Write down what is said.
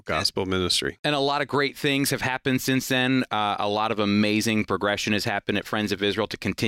Gospel and, Ministry. And a lot of great things have happened since then. Uh, a lot of amazing progression has happened at Friends of Israel to continue